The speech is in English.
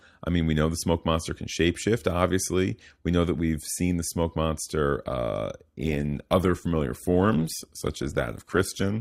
I mean, we know the smoke monster can shapeshift, obviously. We know that we've seen the smoke monster uh, in other familiar forms, such as that of Christian.